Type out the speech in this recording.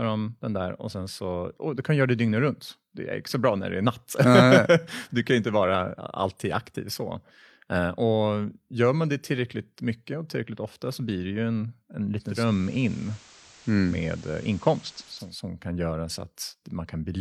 de den där och sen så, och du kan göra det dygnet runt. Det är inte så bra när det är natt. Mm. du kan inte vara alltid aktiv så. Ehm, och gör man det tillräckligt mycket och tillräckligt ofta så blir det ju en, en liten ström in mm. med eh, inkomst som kan göra så att man kan bli